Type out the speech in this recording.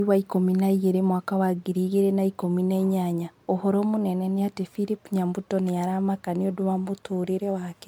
wa ikũmi na igĩrĩ mwaka wa ngiri igĩrĩ na ikũmi na inyanya ũhoro mũnene nĩ ati philip nyabuto nĩ aramaka nĩũndũ wa mũtũrĩre wake